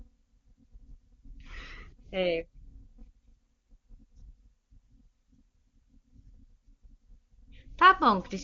É. Tá bom,